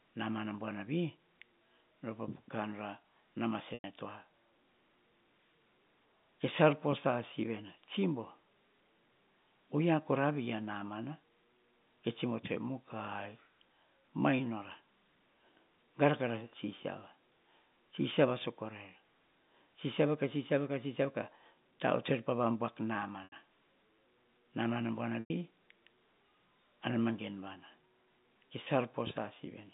Namana buanavi nor popoka nor anama senetua salposa siviene oyia kora vei anama. Tsibo tsoe ene mukai. Gara kara sisiva vare sisiva sakorail sisiva-ka sisiva-ka sisiva, kail aguel pavabuak sanana. Namana bunavi ah nama genvana ke salposa sivien